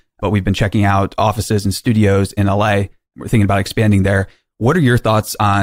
but we've been checking out offices and studios in LA. We're thinking about expanding there. What are your thoughts on